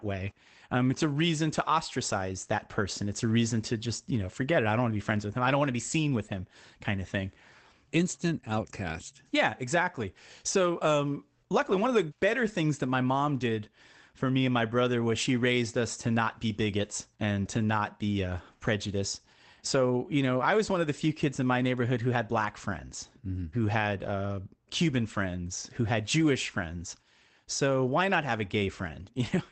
way, um, it's a reason to ostracize that person. It's a reason to just, you know, forget it. I don't want to be friends with him. I don't want to be seen with him, kind of thing instant outcast. Yeah, exactly. So, um, luckily, one of the better things that my mom did for me and my brother was she raised us to not be bigots and to not be uh, prejudiced. So, you know, I was one of the few kids in my neighborhood who had black friends, mm-hmm. who had uh, Cuban friends, who had Jewish friends. So why not have a gay friend? You know,